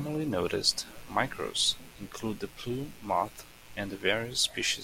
Commonly noticed "micros" include the plume moth and the various species